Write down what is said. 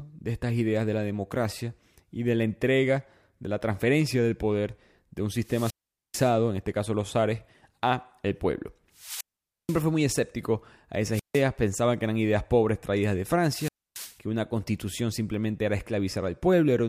de estas ideas de la democracia y de la entrega, de la transferencia del poder de un sistema en este caso los zares, a el pueblo. muy escéptico a esas ideas, pensaba que eran ideas pobres traídas de Francia, que una constitución simplemente era esclavizar al pueblo, era